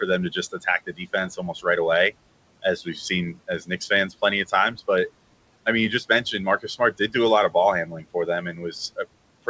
for them to just attack the defense almost right away, as we've seen as Knicks fans plenty of times. But I mean, you just mentioned Marcus Smart did do a lot of ball handling for them and was a